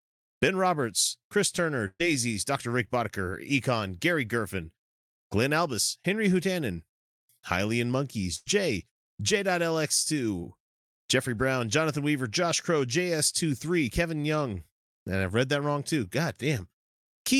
Ben Roberts, Chris Turner, Daisies, Dr. Rick Boddicker, Econ, Gary Gerfin, Glenn Albus, Henry Hutanen, Hylian Monkeys, Jay, J.LX2, Jeffrey Brown, Jonathan Weaver, Josh Crow, JS23, Kevin Young, and I've read that wrong too. God damn. Keith